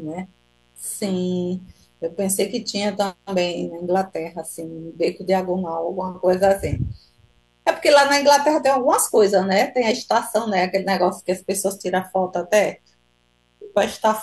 né? Sim. Eu pensei que tinha também na Inglaterra, assim, um beco diagonal, alguma coisa assim. É porque lá na Inglaterra tem algumas coisas, né? Tem a estação, né? Aquele negócio que as pessoas tiram foto até, tipo a estação,